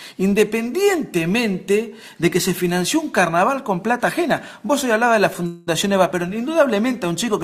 independientemente de que se financió un carnaval con plata ajena. Vos hoy hablabas de la Fundación Eva Perón, indudablemente a un chico que